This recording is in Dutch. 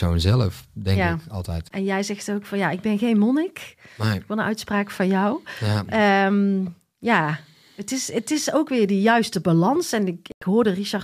persoon zelf, denk ik altijd. En jij zegt ook van ja, ik ben geen monnik. Nee. Ik wil een uitspraak van jou. Ja. Ehm, ja. Het is, het is ook weer die juiste balans. En ik, ik hoorde Richard